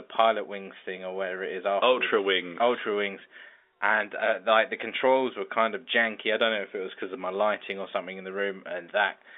pilot wings thing or whatever it is. Afterwards. Ultra wings. Ultra wings and uh, like the controls were kind of janky. I don't know if it was because of my lighting or something in the room, and that